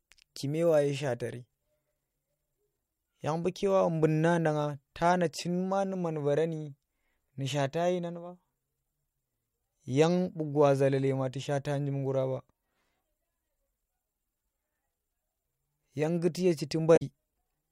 kume wayi shatari, yang mbu ke wa mbuutna nda n ke wa bud na da ngga chin ma nu shi shaata dyinan ɓa yang buu gwa zalale ma ku shada njim ngura ɓa yang ngguti ye chiti mbaari